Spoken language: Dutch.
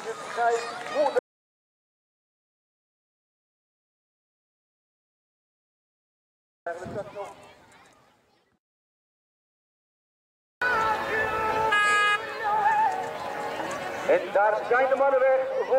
krijgen we straks nog En daar zijn de mannen weg